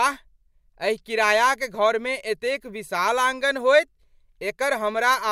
वाह, एहि किरायाक घरमे एतेक विशाल आँगन होयत एकर हमरा